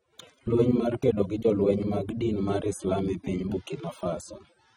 lweny mar kedo gi jolweny mag din mar islam e piny Burkina Faso